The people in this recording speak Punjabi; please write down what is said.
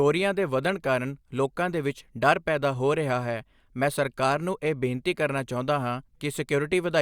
ਚੋਰੀਆਂ ਦੇ ਵੱਧਣ ਕਾਰਨ ਲੋਕਾਂ ਦੇ ਵਿੱਚ ਡਰ ਪੈਦਾ ਹੋ ਰਿਹਾ ਹੈ ਮੈਂ ਸਰਕਾਰ ਨੂੰ ਇਹ ਬੇਨਤੀ ਕਰਨਾ ਚਾਹੁੰਦਾ ਹਾਂ ਕਿ ਸਿਕਿਉਰਟੀ ਵਧਾਈ